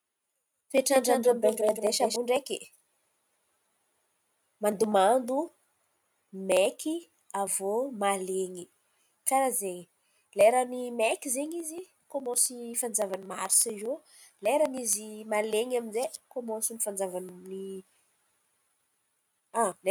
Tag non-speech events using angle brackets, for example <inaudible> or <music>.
Toetrandra amin-drô Bangladesy àby iô ndraiky mandomando, maiky, avô malen̈y karàha zen̈y. Lerany maiky zen̈y izy kômansy fanjava marsa iô. Leran'izy malen̈y aminjay kômansy fanjavan'ny. <hesitation>